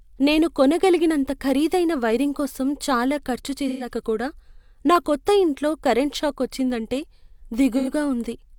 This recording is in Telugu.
నేను కొనగలిగినంత ఖరీదైన వైరింగ్ కోసం చాలా ఖర్చు చేసాక కూడా నా కొత్త ఇంట్లో కరెంటు షాక్ వచ్చిందంటే దిగులుగా ఉంది.